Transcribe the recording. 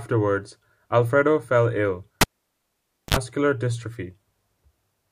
afterwards, Alfredo fell ill, muscular dystrophy.